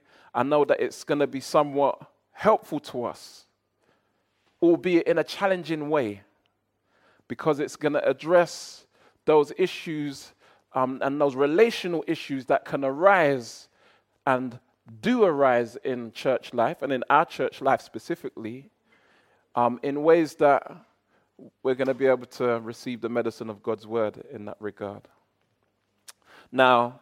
I know that it's going to be somewhat helpful to us, albeit in a challenging way, because it's going to address those issues um, and those relational issues that can arise and do arise in church life and in our church life specifically um, in ways that we're going to be able to receive the medicine of God's word in that regard. Now,